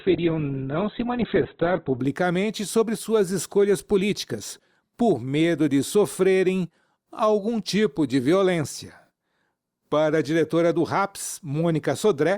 preferiam não se manifestar publicamente sobre suas escolhas políticas, por medo de sofrerem algum tipo de violência. Para a diretora do RAPS, Mônica Sodré,